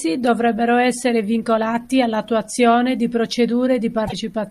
dovrebbero essere vincolati all’attuazione di procedure di partecipazione